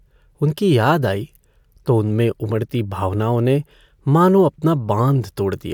उनकी याद आई तो उनमें उमड़ती भावनाओं ने मानो अपना बांध तोड़ दिया।